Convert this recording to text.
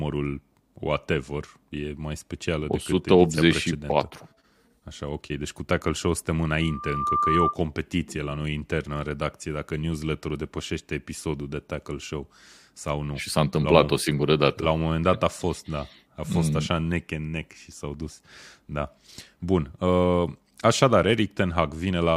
numărul whatever, e mai specială 184. decât 184. Așa, ok. Deci cu Tackle Show suntem înainte încă, că e o competiție la noi internă în redacție dacă newsletterul depășește episodul de Tackle Show sau nu. Și s-a întâmplat un, o singură dată. La un moment dat a fost, da. A fost mm. așa neck and neck și s-au dus. Da. Bun. Uh, așadar, Eric Ten Hag vine la